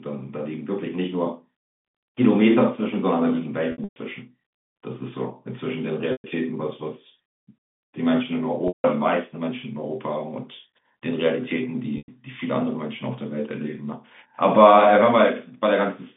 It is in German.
dann, da liegen wirklich nicht nur Kilometer zwischen, sondern da liegen Welten zwischen. Das ist so inzwischen den Realitäten, was, was die Menschen in Europa, die meisten Menschen in Europa haben und den Realitäten, die, die viele andere Menschen auf der Welt erleben. Ne? Aber äh, hör mal, bei der ganzen